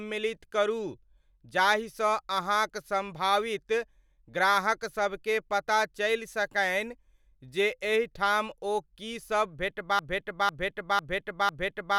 सम्मिलित करू जाहिसँ अहाँक सम्भावित ग्राहक सबकेँ पता चलि सकनि जे एहि ठाम ओ की सब भेटबाक